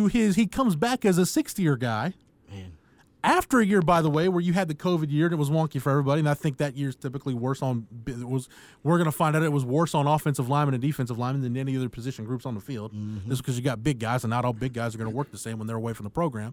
his, he comes back as a 60 year guy. Man. After a year, by the way, where you had the COVID year and it was wonky for everybody, and I think that year's typically worse on it was. We're going to find out it was worse on offensive linemen and defensive linemen than any other position groups on the field. Mm-hmm. This is because you got big guys, and not all big guys are going to work the same when they're away from the program.